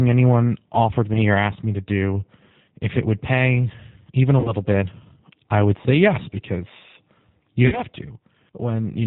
anyone offered me or asked me to do, if it would pay even a little bit, I would say yes because you have to. When, you